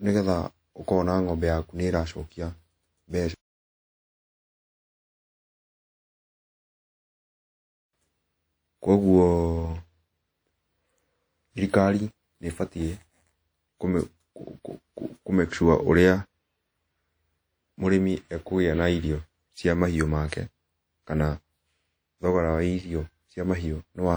nĩgetha ũkona ng'ombe yaku nĩ ĩracokia mbeca kuoguo thĩrĩkari nĩ ĩbatiĩ kũ make sure ũrĩa mũrĩmi ekũgĩa na irio cia mahiũ make, kana thogora wa irio wa mahiũ nĩ wa